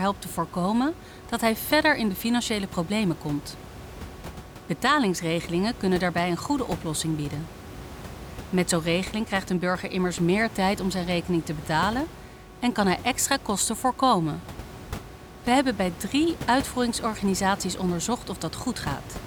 helpt te voorkomen dat hij verder in de financiële problemen komt. Betalingsregelingen kunnen daarbij een goede oplossing bieden. Met zo'n regeling krijgt een burger immers meer tijd om zijn rekening te betalen en kan hij extra kosten voorkomen. We hebben bij drie uitvoeringsorganisaties onderzocht of dat goed gaat: